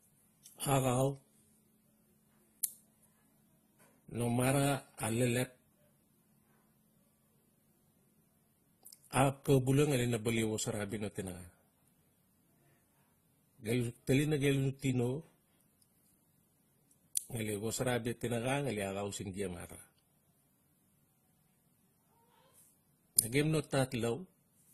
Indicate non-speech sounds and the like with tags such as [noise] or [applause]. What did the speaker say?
[noise] axau [noise] no mara a leplep [noise] axap xa bula ngali naba le xosara abia no tinaxa. Gelu tali nagelu tino [noise] ngali xosara abia tinaxa axau siin gem arara. [noise] nagem non tat lau